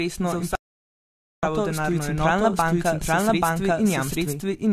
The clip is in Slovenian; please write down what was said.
Za vsako resno in enoto stoji centralna banka, s sredstvi in jamstvi.